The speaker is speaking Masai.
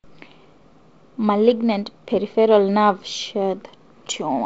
Malignant peripheral nerve sheath tumor.